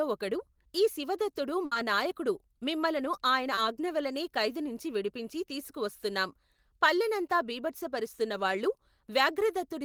ఒకడు ఈ శివదత్తుడు మా నాయకుడు మిమ్ములను ఆయన ఆజ్ఞవల్లనే ఖైదునుంచి విడిపించి తీసుకువస్తున్నాం పల్లెనంతా భీభత్సపరుస్తున్న వాళ్ళు వ్యాఘ్రదత్తుడి